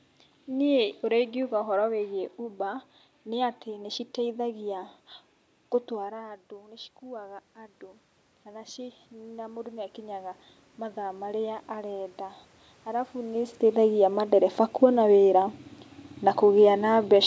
Niĩ ũrĩa ingiuga ũhoro wĩgiĩ uber nĩ atĩ nĩ citeithagia gũtwara andũ, nĩ cikuaga andũ na mũndũ nĩ akinyaga mathaa marĩa arenda. Arabu nĩ citeithagia mandereba kwona wĩra na kũgĩa na mbeca